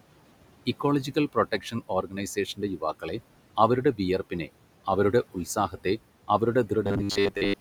ecological protection ഓർഗനൈസേഷൻ്റെ യുവാക്കളെ, അവരുടെ വിയർപ്പിനെ, അവരുടെ ഉത്സാഹത്തെ, അവരുടെ ദൃഢനിശ്ചയത്തെ